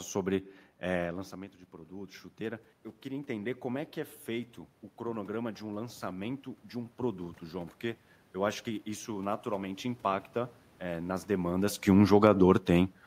sobre é, lançamento de produto, chuteira. Eu queria entender como é que é feito o cronograma de um lançamento de um produto, João, porque eu acho que isso naturalmente impacta é, nas demandas que um jogador tem